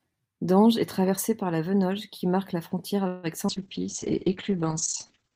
Denges est traversée par la Venoge qui marque la frontière avec Saint-Sulpice et Écublens.